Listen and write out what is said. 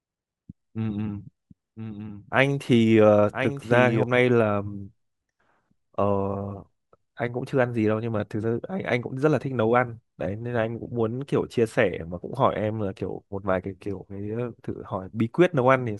ừ. ừ. Anh thì ờ, thực ra hôm nay là ờ, anh cũng chưa ăn gì đâu nhưng mà thực sự anh anh cũng rất là thích nấu ăn đấy nên là anh cũng muốn kiểu chia sẻ mà cũng hỏi em là kiểu một vài cái kiểu cái ờ, thử hỏi bí quyết nấu ăn thì